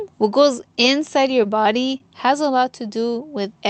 what goes inside your body, has a lot to do with